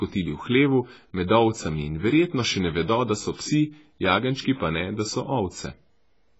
skotili v hlevu, med ovcami, in verjetno še ne vedo, da so psi, jagenjčki pa ne, da so ovce.